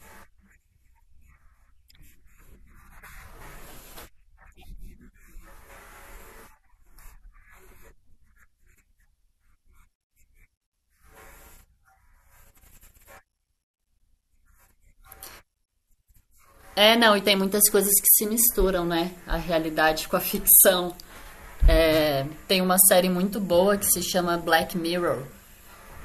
É, não, e tem muitas coisas que se misturam, né? A realidade com a ficção. É, tem uma série muito boa que se chama Black Mirror.